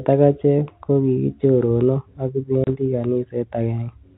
ak achek kokichoronok ak kibendi kaniset agenge.